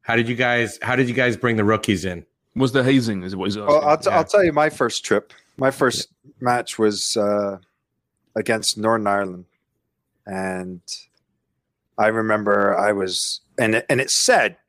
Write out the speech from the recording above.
How did you guys? How did you guys bring the rookies in? Was the hazing? Is what? Is well, I'll, t- yeah. I'll tell you my first trip. My first yeah. match was uh, against Northern Ireland, and I remember I was and it, and it said